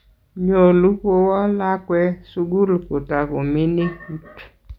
nyoluu kuwo lakwee sukul kotakominik